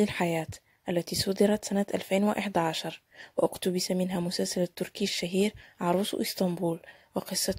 للحياة التي صدرت سنة 2011 واقتبس منها مسلسل التركي الشهير عروس إسطنبول وقصة